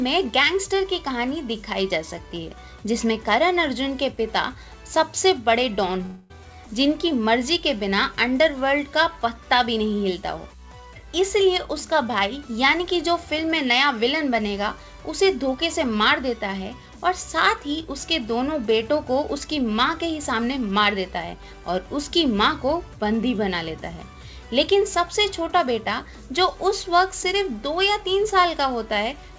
में गैंगस्टर की कहानी दिखाई जा सकती है जिसमें करण अर्जुन के पिता सबसे बड़े डॉन हों जिनकी मर्जी के बिना अंडरवर्ल्ड का पत्ता भी नहीं हिलता हो इसलिए उसका भाई यानी कि जो फिल्म में नया विलन बनेगा उसे धोखे से मार देता है और साथ ही उसके दोनों बेटों को उसकी माँ के ही सामने मार देता है और उसकी माँ को बंदी बना लेता है लेकिन सबसे छोटा बेटा जो उस वक्त सिर्फ दो या तीन साल का होता है